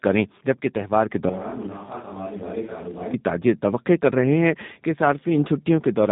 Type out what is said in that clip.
کریں جبکہ تہوار کے دوران منافع کمانے والے کاروباری تاجر توقع کر رہے ہیں کہ صارفین چھٹیوں کے